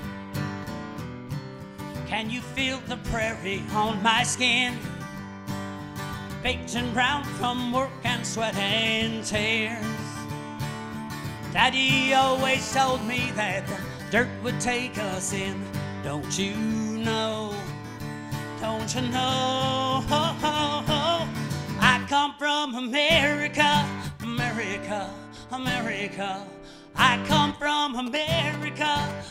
Can you feel the prairie on my skin? baked and brown from work and sweat and tears. Daddy always told me that the dirt would take us in. Don't you know? Don't you know? I come from America, America, America. I come from America,